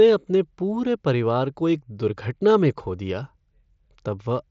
अपने पूरे परिवार को एक दुर्घटना में खो दिया तब वह